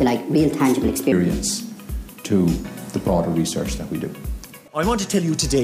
you like, real tangible experience to the broader research that we do. I want to tell you today